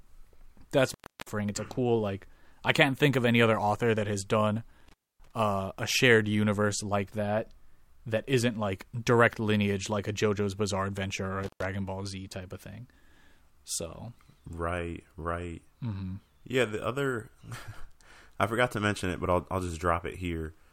that's offering. It's a cool like I can't think of any other author that has done uh, a shared universe like that that isn't like direct lineage like a JoJo's Bizarre Adventure or a Dragon Ball Z type of thing. So right, right. Mm-hmm. Yeah, the other I forgot to mention it, but I'll I'll just drop it here.